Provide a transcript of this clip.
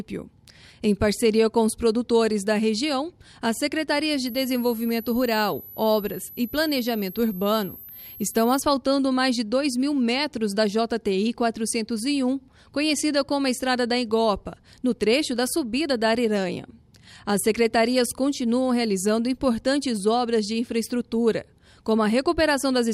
Em parceria com os produtores da região, as Secretarias de Desenvolvimento Rural, Obras e Planejamento Urbano estão asfaltando mais de 2 mil metros da JTI 401, conhecida como a Estrada da Igopa, no trecho da subida da Ariranha. As secretarias continuam realizando importantes obras de infraestrutura, como a recuperação das